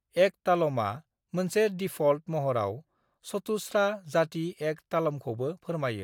एक तालमआ मोनसे डिफ़ल्ट महराव चतुस्रा-जाति एक तालमखौबो फोरमायो।